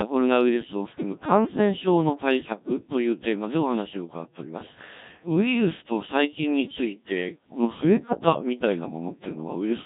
コロナウイルスを含む感染症の対策というテーマでお話を伺っておりますウイルスと細菌についてこの増え方みたいなものっていうのはウイルス